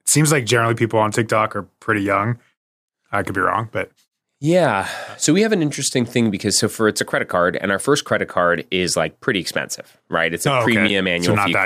It seems like generally people on TikTok are pretty young. I could be wrong, but yeah. So we have an interesting thing because so for it's a credit card, and our first credit card is like pretty expensive, right? It's a oh, okay. premium annual so fee